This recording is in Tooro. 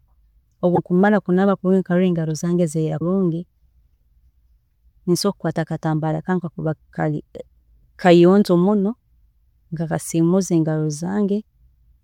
obu nkumara kunaaba nkarola engaro zange zikera kulungi, nsobola kukwaata akatambaala kange akari akayonjo muno, nkakasiimuuza engaro zange